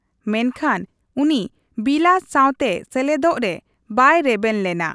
ᱢᱮᱱᱠᱷᱟᱱ ᱩᱱᱤ ᱵᱤᱞᱟᱥ ᱥᱟᱶᱛᱮ ᱥᱮᱞᱮᱫᱚᱜ ᱨᱮ ᱵᱟᱭ ᱨᱮᱵᱮᱱ ᱞᱮᱱᱟ